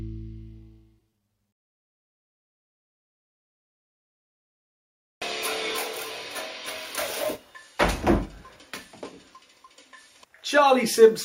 Charlie Simpson was